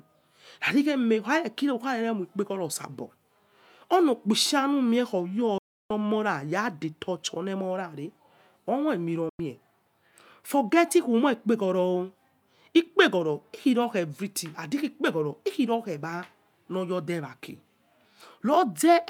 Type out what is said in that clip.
navirikheme ukhanere king womoikpegono osabo onokpisany mie khoyori, onomora yadebo chi onemorare omoieneromil forgetri kumoikpgoro o kregoro ichirokhe exerything and apegoro khookhegba noyode waki roze